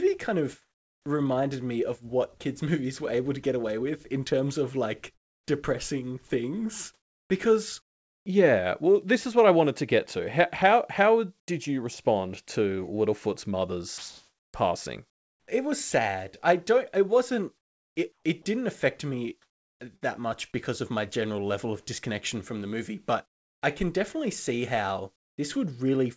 kind of reminded me of what kids' movies were able to get away with in terms of like depressing things. Because yeah, well, this is what I wanted to get to. How how how did you respond to Littlefoot's mother's passing? It was sad. I don't. It wasn't. It it didn't affect me that much because of my general level of disconnection from the movie. But I can definitely see how this would really